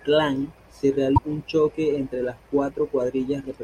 se realiza un "choque" entre las cuatro cuadrillas